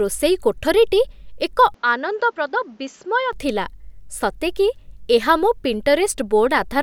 ରୋଷେଇ କୋଠରୀଟି ଏକ ଆନନ୍ଦପ୍ରଦ ବିସ୍ମୟ ଥିଲା, ସତେକି ଏହା ମୋ 'ପିଣ୍ଟରେଷ୍ଟ ବୋର୍ଡ'